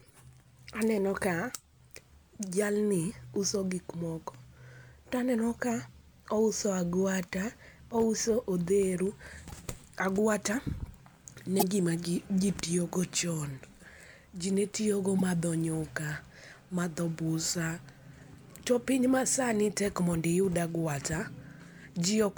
Aneno ka jalni uso gik moko to aneno ka ouso agwata , ouso odheru. agwata ne gima ji ne tiyogo chon. Ji ne tiyogo madho nyuka, madho busa. To piny masani tek mondo iyud agwata, ji ok